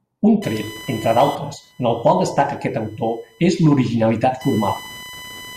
Un tret, entre d'altres, en el qual destaca aquest autor és l'originalitat formal.